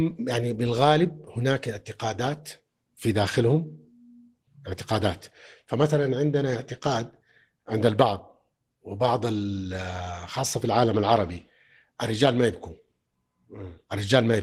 يعني بالغالب هناك اعتقادات في داخلهم اعتقادات فمثلا عندنا اعتقاد عند البعض وبعض خاصة في العالم العربي الرجال ما يبكوا الرجال ما